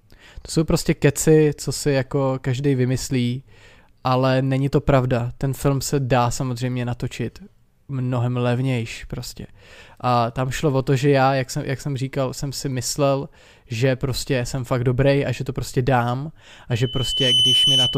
To jsou prostě keci, co si jako každý vymyslí, ale není to pravda. Ten film se dá samozřejmě natočit mnohem levnější prostě. A tam šlo o to, že já, jak jsem, jak jsem říkal, jsem si myslel, že prostě jsem fakt dobrý a že to prostě dám a že prostě když mi na to